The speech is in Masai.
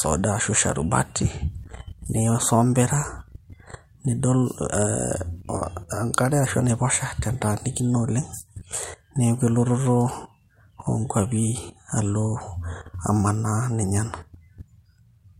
soda ashu sharubati nisombera nidol eh, enkare ashu enaiposha tentanikino oleng neeku elototo oonkuapi alo amanaa ninye ena.